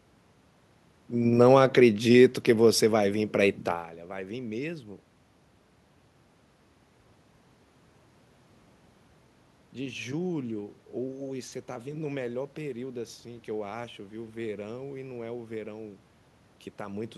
Não acredito que você vai vir para a Itália. Vai vir mesmo? De julho? Ou você tá vindo no melhor período assim que eu acho, viu? Verão e não é o verão que tá muito